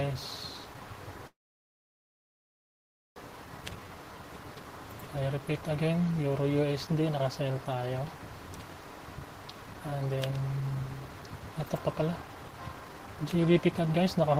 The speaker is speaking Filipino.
guys. I repeat again, Euro USD, nakasell tayo. And then, ito pa pala. GBP CAD guys, naka-hold